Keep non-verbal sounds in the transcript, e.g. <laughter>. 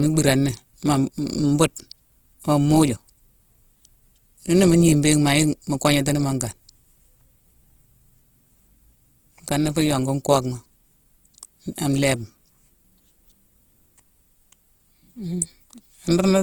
ibhirani ma budena, ma moojuma. Yona mu gni mbéghine, ma yick mu kognatini monkane. Nkana nfu yongu nkooma, an léébma. <hesitation> nrundutima,